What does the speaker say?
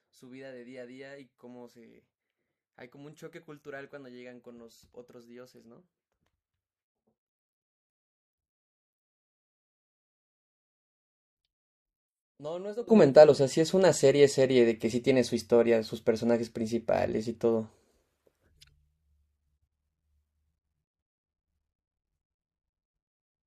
su vida de día a día y cómo se... Hay como un choque cultural cuando llegan con los otros dioses, ¿no? No, no es documental, o sea, sí es una serie, serie de que sí tiene su historia, sus personajes principales y todo.